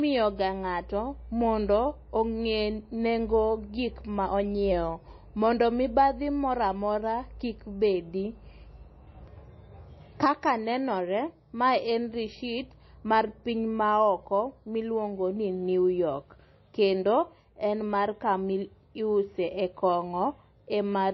imiyo ga ng'ato mondo ng'e nengo gik ma onyiewo mondo mibadhi moramora kik bedi . Kaka nenore mae en rishit mar piny maoko miluongo ni newyork kendo en mar kami iuse kong'o ema